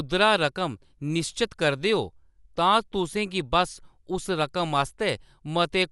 मुद्रा रकम निश्चत करदे हो, तां तुसें गी बस उस रकम आस्तै मते